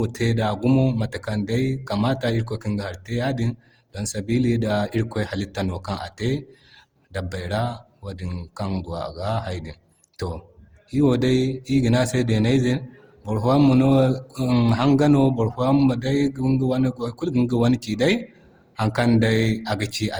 te da gumo matakaŋ day kamata. Irikoy no na te yadin, don sabili da irikoy halitta no kan ate dabbey ra, wadin kan go a ga haydin. To iri wo dey ga ne ase dannayze, boro fo yan ga ne hanga no, boro foyanma day boro kulu ga ŋga wane ki day, hari kan day aga ci a